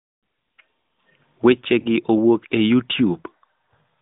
Wechegi owuok e: YouTube.